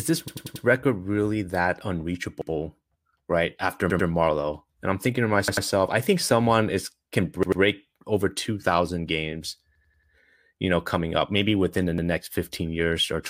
is this record really that unreachable right after Marleau? And I'm thinking to myself, I think someone is can break over 2000 games you know, coming up, maybe within the next 15 years or